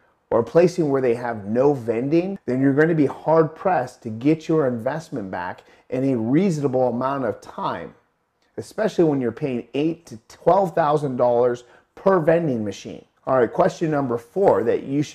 or a placing where they have no vending, then you're going to be hard pressed to get your investment back in a reasonable amount of time, especially when you're paying eight to twelve thousand dollars per vending machine. All right, question number four that you should